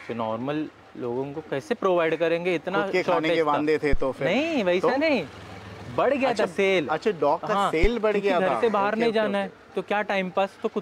तो नॉर्मल लोगों को कैसे प्रोवाइड करेंगे इतना के खाने के थे तो फिर नहीं वैसा तो? नहीं बढ़ गया अच्छा, था सेल अच्छा डॉग का हाँ, सेल बढ़ गया घर से बाहर नहीं जाना है तो क्या टाइम पास तो